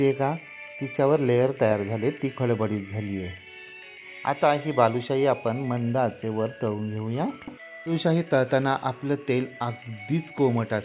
का तिच्यावर लेअर तयार झाले ती खडबडीत झाली आहे आता ही बालुशाही आपण मंद आचेवर तळून घेऊया बालुशाही तळताना आपलं तेल अगदीच कोमट